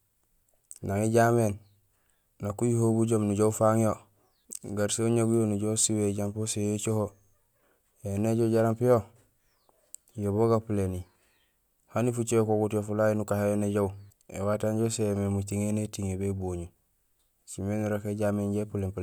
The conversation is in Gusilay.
Nang éjaméén, nak ujuhowul bujoom nujoow ufaaŋ yo, garsee uñaguyo nujoow usiiw éjampo uséén yo écoho, éni éjoow jaraam piyo, yo bugapuléni, hani fucé ukogut yo fulahay nukahéén yo néjoow, éwato yanja uséén yo mé muting étiiŋ yo béboñul. Ēcimé nirok éjaméén injé épuléén